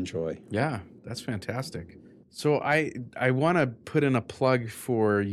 enjoy. Yeah, that's fantastic. So I I want to put in a plug for